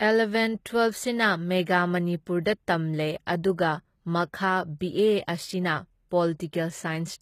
eleven ꯇ꯭ꯋꯦꯜꯐꯁꯤꯅ ꯃꯦꯒꯥ ꯃꯅꯤꯄꯨꯔꯗ ꯇꯝꯂꯦ, ꯑꯗꯨꯒ ꯃꯈꯥ ꯕꯤ ꯑꯦ ꯑꯁꯤꯅ ꯄꯣꯜꯇꯤꯀꯦꯜ ꯁꯥꯏꯟꯁꯇ